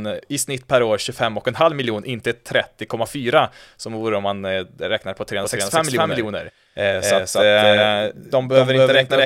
i snitt per år 25,5 miljoner, inte 30,4 som vore om man räknar på 365 miljoner. Så att de behöver inte räkna